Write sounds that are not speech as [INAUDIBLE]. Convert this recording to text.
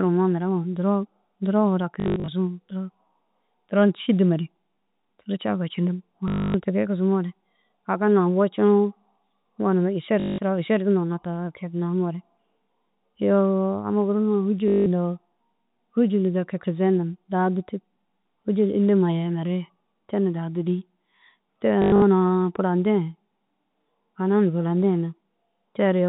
tirimoo mire ma duro furakini bosu duro duro šîdimare surca gabcidi ti kee kisimoore aga nam wocinoo gonum iser tira iser ina hetiga kee na namoore. Iyoo amma gurna fûjir deki kizeyidu re daha nakig [UNINTELLIGIBLE] mire te na daha dûri te hinnoo na pulate [UNINTELLIGIBLE] tere